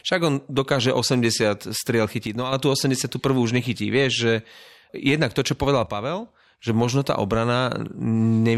však on dokáže 80 striel chytiť, no ale tu 81 už nechytí, vieš, že jednak to, čo povedal Pavel, že možno tá obrana